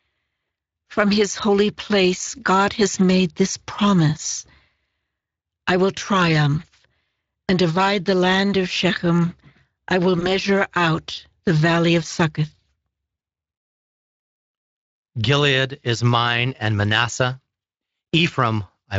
From his holy place, God has made this promise I will triumph and divide the land of Shechem. I will measure out the valley of Succoth. Gilead is mine and Manasseh. Ephraim I